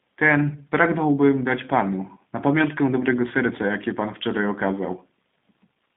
"Ten pragnąłbym dać panu, na pamiątkę dobrego serca, jakie pan wczoraj okazał."